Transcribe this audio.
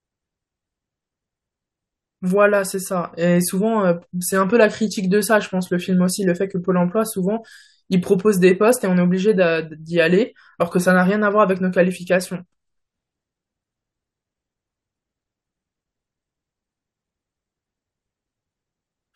Voilà, c'est ça. Et souvent, euh, c'est un peu la critique de ça, je pense, le film aussi, le fait que Pôle emploi, souvent, il propose des postes et on est obligé d'a- d'y aller, alors que ça n'a rien à voir avec nos qualifications.